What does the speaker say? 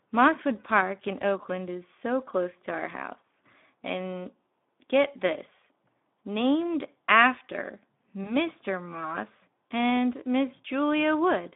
Mosswood Park in Oakland is so close to our house. And get this named after Mr. Moss and Miss Julia Wood,